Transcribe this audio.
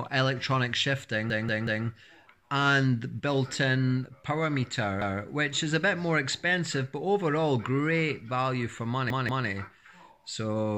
electronic shifting and built-in power meter, which is a bit more expensive, but overall great value for money. So